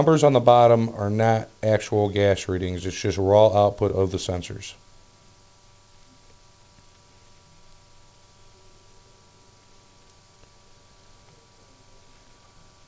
numbers on the bottom are not actual gas readings, it's just raw output of the sensors.